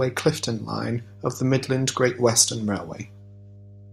Galway-Clifden line of the Midland Great Western Railway.